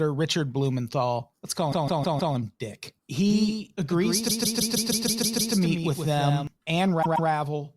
Richard Blumenthal. Let's call him Dick. He agrees to meet with them. Ann Ravel